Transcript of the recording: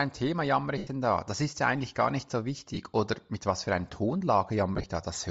ein Thema jammer ich denn da? Das ist ja eigentlich gar nicht so wichtig. Oder mit was für ein Tonlage jammer ich da? Das